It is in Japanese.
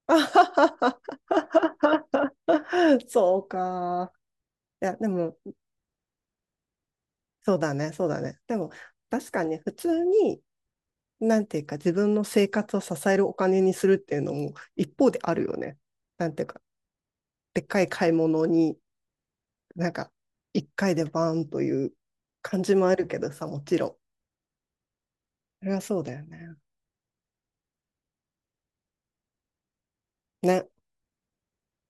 そうか。いや、でも、そうだね、そうだね。でも、確かに普通になんていうか、自分の生活を支えるお金にするっていうのも一方であるよね。なんていうか、でっかい買い物に、なんか、一回でバーンという感じもあるけどさ、もちろん。それはそうだよね。ね。